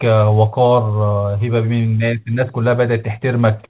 آه، وقار آه، هيبة بين الناس الناس كلها بدأت تحترمك